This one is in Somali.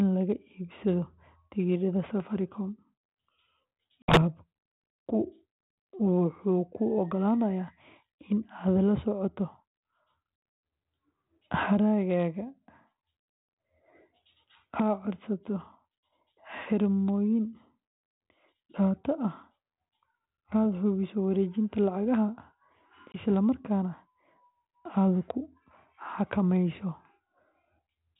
in laga iibsado tikidhada safarka. App-ku wuxuu kuu oggolaanayaa in aad la socoto hadhaagaaga, aad codsato xirmooyin data ah, aad hubiso wareejinta lacagaha, isla markaana aad ku xakamayso